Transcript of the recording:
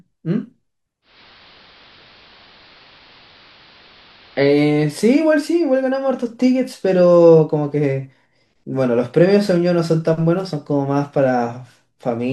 ¿Mm? Eh, sí, igual sí, igual ganamos hartos tickets, pero como que, bueno, los premios según yo no son tan buenos, son como más para